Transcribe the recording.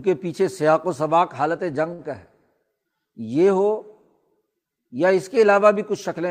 چونکہ پیچھے سیاق و سباق حالت جنگ کا ہے یہ ہو یا اس کے علاوہ بھی کچھ شکلیں